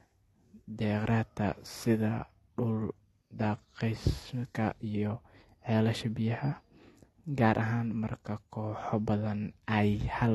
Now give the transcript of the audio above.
kheyraadka sida dhul daaqsimeedka iyo ceelasha biyaha, gaar ahaan marka kooxo badan ay hal